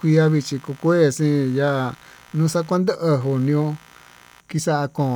kuii iha vichí kué xii iya'a kuexa'a kuandó junió, kixa'a kon